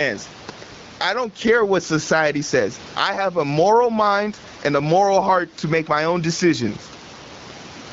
stands. I don't care what society says. I have a moral mind and a moral heart to make my own decisions.